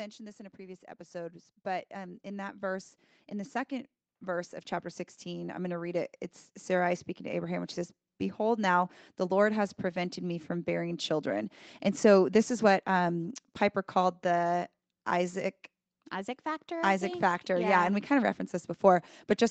mentioned this in a previous episode, but um, in that verse, in the second verse of chapter 16, I'm going to read it. It's Sarai speaking to Abraham, which says, Behold, now the Lord has prevented me from bearing children. And so this is what um, Piper called the Isaac Isaac factor. I Isaac think. factor, yeah. yeah. And we kind of referenced this before, but just